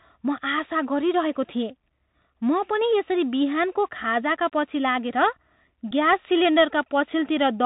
म आशा गरिरहेको थिएँ। म पनि यसरी बिहानको खाजाका पछि लागेर ग्यास सिलेन्डरका पछिल्तिर